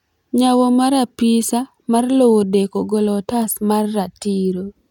nyawo mar apisa mar lowo deko golo otas mar ratiro